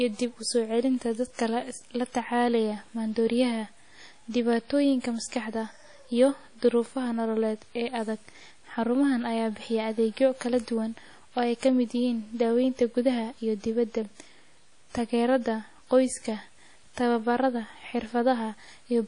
iyo dib u soo celinta dadka la tacaalaya maandooriyaha, dhibaatooyinka maskaxda, iyo duruufaha nololeed ee adag. Xarumahan ayaa bixiya adeegyo kala duwan oo ay ka mid yihiin daaweynta gudaha iyo dibadda, taageerada qoyska, tababarada xirfadaha, iyo